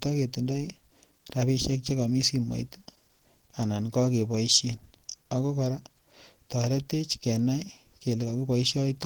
take tinye rabisiek Che mi simoit anan kokeboisien ako kora toretech kenai kele ko kiboisioitoen